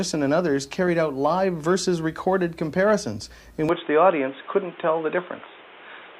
Edison and others carried out live versus recorded comparisons in which the audience couldn't tell the difference.